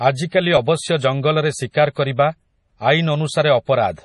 ଆଜିକାଲି ଅବଶ୍ୟ ଜଙ୍ଗଲରେ ଶିକାର୍ କରିବା, ଆଇନ୍ ଅନୁସାରେ ଅପରାଧ୍ ।